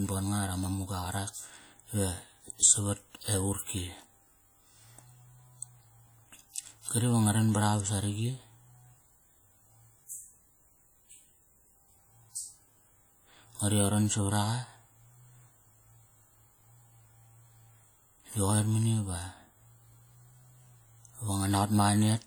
bon nga rama muga qarak ve savat e ur ki. Kari va ngaran baraqa va saragi, ngar oran savaraqa, di qoir mani va, va naqot ma qa net.